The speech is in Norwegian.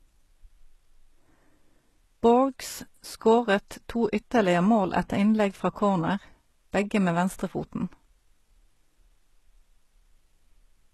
Borges scoret to ytterligere mål etter innlegg fra corner , begge med venstrefoten.